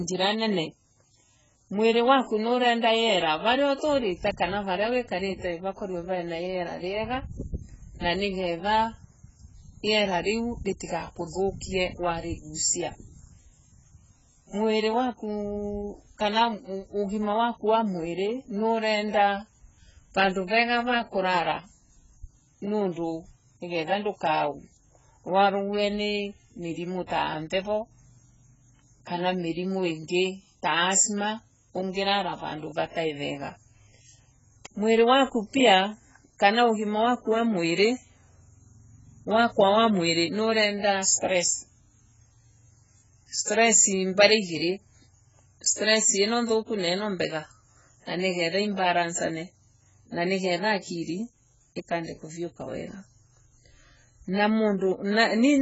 njira nia nene. Mwiri waku ni urenda riera viu ritiga kuthukie wariguria. Warigusia Mwiri nurenda vandu rega va kurara niketha ndukarwarue ni mirino to mbevo. ta asthma utongirara vandu vutai vega. Ugima wako wa mwiri niurendo stress stress mbari igiri. stress ino thuku na stress ino mbega niguo ibalancane na nikithe akiri ikande kuriuka wega na mundu nie